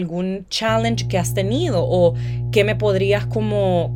algún challenge que has tenido o qué me podrías como